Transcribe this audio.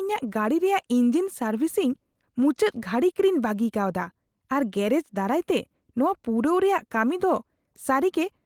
ᱤᱧᱟᱹᱜ ᱜᱟᱹᱰᱤ ᱨᱮᱭᱟᱜ ᱤᱧᱡᱤᱱ ᱥᱟᱨᱵᱷᱤᱥᱤᱝ ᱢᱩᱪᱟᱹᱫ ᱜᱷᱟᱹᱲᱤᱠ ᱨᱮᱧ ᱵᱟᱹᱜᱤ ᱠᱟᱣᱫᱟ, ᱟᱨ ᱜᱮᱹᱨᱮᱡ ᱫᱟᱨᱟᱭᱛᱮ ᱱᱚᱶᱟ ᱯᱩᱨᱟᱹᱣ ᱨᱮᱭᱟᱜ ᱠᱟᱹᱢᱤᱫᱚ ᱫᱚ ᱥᱟᱹᱨᱤᱜᱮ